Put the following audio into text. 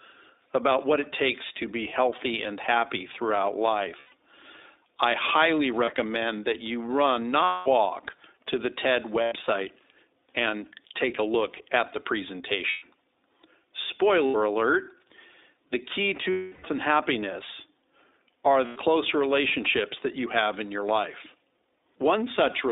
about what it takes to be healthy and happy throughout life, I highly recommend that you run, not walk, to the TED website and take a look at the presentation. Spoiler alert the key to and happiness are the close relationships that you have in your life. One such